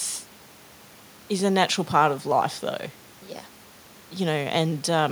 is is a natural part of life, though. Yeah. You know, and um,